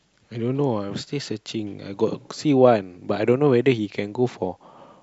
i don't know ah I still searching I got see one but i don't know whether he can go for